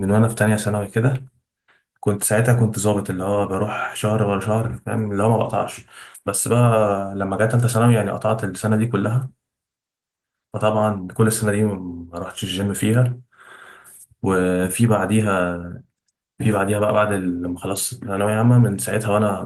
من وانا في تانية ثانوي كده كنت ساعتها كنت ظابط اللي هو بروح شهر ورا شهر فاهم اللي هو ما بقطعش بس بقى لما جت تالتة ثانوي يعني قطعت السنة دي كلها فطبعا كل السنة دي ما رحتش الجيم فيها وفي بعديها في بعديها بقى بعد ال- لما خلصت ثانوية عامة من ساعتها وأنا